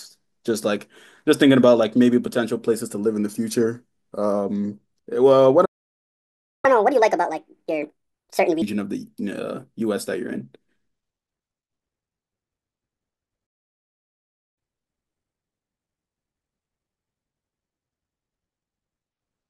just like just thinking about like maybe potential places to live in the future. Um, well, I don't know. What do you like about like your certain region of the uh, US that you're in?